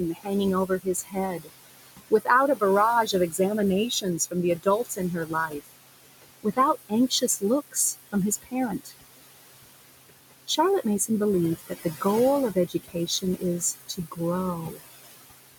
hanging over his head, without a barrage of examinations from the adults in her life, without anxious looks from his parent. Charlotte Mason believed that the goal of education is to grow.